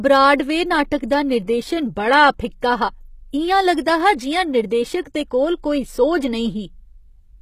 Broadway नाटक दा निर्देशन बड़ा फिक्का हा। इ'यां लगदा हा जि'यां निर्देशक दे कोल कोई सोझ नेईं ही।